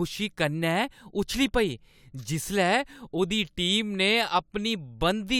खुशी कन्नै उच्छली पेई जिसलै उʼदी टीमा ने अपनी बनदी